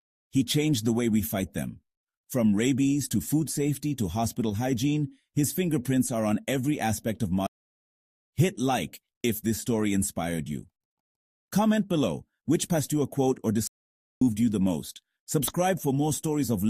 He changed the way we fight them. From rabies to food safety to hospital hygiene, his fingerprints are on every aspect of modern Hit like if this story inspired you. Comment below which Pasteur quote or discovery moved you the most. Subscribe for more stories of